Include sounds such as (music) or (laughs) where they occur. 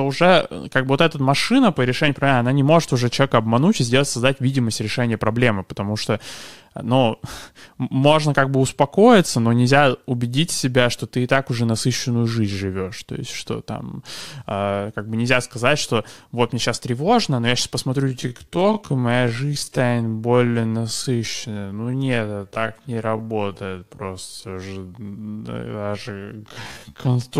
уже э, как бы вот эта машина по решению проблемы, она не может уже человека обмануть и сделать, создать видимость решения проблемы, потому что, ну, (laughs) можно как бы успокоиться, но нельзя убедить себя, что ты и так уже насыщенную жизнь живешь, то есть что там, э, как бы нельзя сказать, что вот мне сейчас тревожно, но я сейчас посмотрю ТикТок, и моя жизнь станет более насыщенной, ну, нет, это а так не работает просто уже. Даже (laughs) конструкция